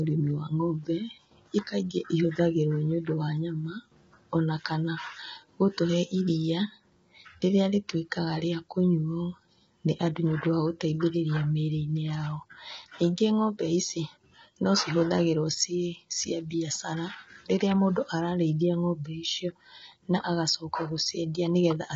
ũrĩmi wa ng'ombe, iria kaingĩ ihũthagĩrũo nĩũndũ wa nyama, ona kana, gũtũhe iria, rĩrĩa rĩtuĩkaga rĩa kũnyuo, nĩ andũ nĩũndũ wa gũteithĩrĩria mĩrĩ-inĩ yao. Ningĩ ng'ombe ici, nocihũthagĩrũo ci, cia mbiacara, rĩrĩa mũndũ ararĩithia ng'ombe icio, na agacoka gũciendia nĩgetha